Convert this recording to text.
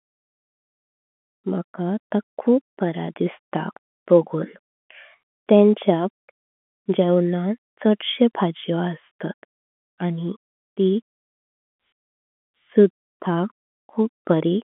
मका ता खूप बरा दिसता। बघूंक तेंची हेवनाना छडशे भाजीओ अस्तता आणि। ती सुध्हाक खूप बरी